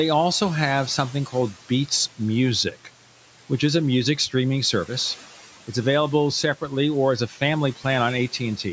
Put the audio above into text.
they also have something called Beats Music, which is a music streaming service. It's available separately or as a family plan on AT and T.